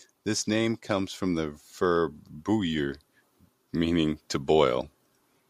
This name comes from the verb "bouillir", meaning "to boil".